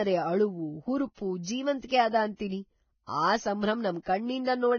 ಅಳವು, ಹುರ್ಪು, ಜೀವಂತ್ಕೆ ಅದ ಅಂತಿನಿ, ಆ ಸಂಭ್ರಮ್ ನಮ್‌ ಕಣ್ನಿಂದ ನೋಡೇ